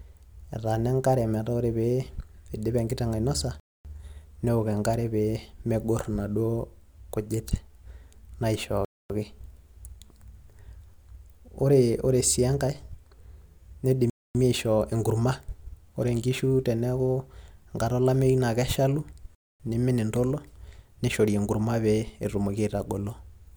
etaana enkare metaa ore pee idip enkiteng' ainosa, neok enkare pee megor inaduo kujit naishooki. Ore si enkae, nidimi aishoo enkurma. Ore nkishu teneeku enkata olameyu, na keshalu, nimin intolo, nishori enkurma pe etumoki aitagolo.